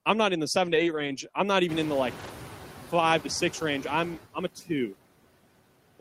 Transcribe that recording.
I'm not in the seven to eight range. I'm not even in the like five to six range. I'm, I'm a two.